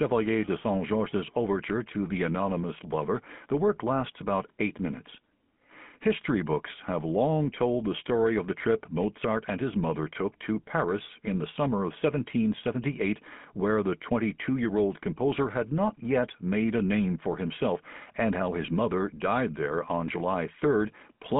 Chevalier de Saint Georges' overture to The Anonymous Lover. The work lasts about eight minutes. History books have long told the story of the trip Mozart and his mother took to Paris in the summer of 1778, where the 22 year old composer had not yet made a name for himself, and how his mother died there on July 3rd,